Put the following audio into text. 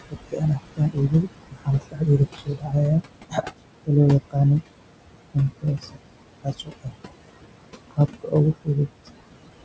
Markan argay egay waxa masqaxdeeyda kusodactah waxa lo taqanoh Mpesa kaso Qabka ugu futhut